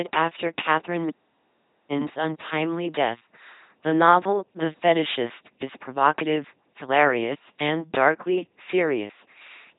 after Katherine Min's untimely death, the novel The Fetishist is provocative, hilarious, and darkly serious.